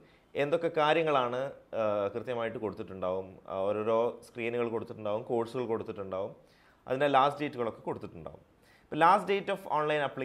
എന്തൊക്കെ കാര്യങ്ങളാണ് കൃത്യമായിട്ട് കൊടുത്തിട്ടുണ്ടാവും ഓരോരോ സ്ക്രീനുകൾ കൊടുത്തിട്ടുണ്ടാവും കോഴ്സുകൾ കൊടുത്തിട്ടുണ്ടാവും അതിൻ്റെ ലാസ്റ്റ് ഡേറ്റുകളൊക്കെ കൊടുത്തിട്ടുണ്ടാവും ഇപ്പോൾ ലാസ്റ്റ് ഡേറ്റ് ഓഫ് ഓൺലൈൻ